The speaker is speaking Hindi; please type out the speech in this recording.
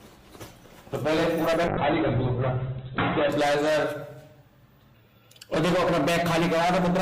तो पहले पूरा बैग खाली कर लू अपना स्टेपलाइजर और देखो अपना बैग खाली करा दो कितना